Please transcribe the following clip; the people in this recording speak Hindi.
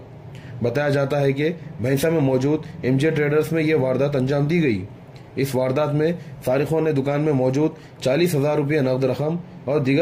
बताया जाता है कि भैंसा में मौजूद एम ट्रेडर्स में यह वारदात अंजाम दी गई इस वारदात में सारिखों ने दुकान में मौजूद चालीस हजार रुपये नकद रकम और दीगर